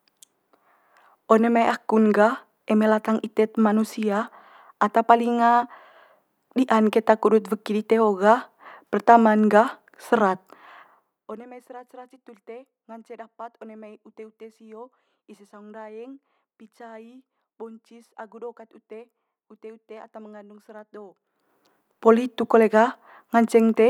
one mai aku'n gah eme latang ite't manusia ata paling dia'n keta kudut weki dite ho gah pertaman gah serat. One mai serat serat situ lite ngance dapat one mai ute ute sio ise saung ndaeng, picai, boncis agu do kat ute, ute ute ata mengandung serat do. Poli hitu kole gah nganceng ite